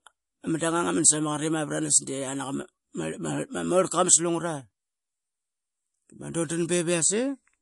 danga ngaman sama qarima pranas diana ama orlka qamas lungara dodran beviase.